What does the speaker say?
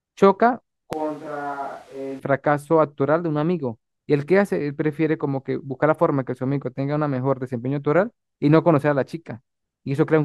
choca contra el fracaso actoral de un amigo. Y el que hace, él prefiere como que buscar la forma que su amigo tenga un mejor desempeño actoral y no conocer a la chica. Y eso crea un